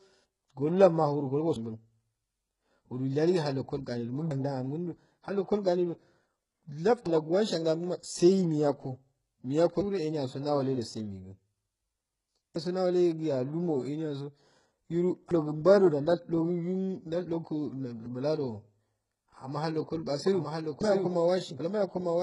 gol lammarahi goo gosadan gun wila wahan lekod yahey muduk yagda mundu hallango gani lafttu palda gowajiyayha sayi miyan kiko kiyankko wme enigasi na woleto sai noggu eniyabo na wolegualnmo eniyaso niro hallogun bardu da ndaldu gigu ndal doku mula do amma hallohgo ilpase to mayanko pal ma awasi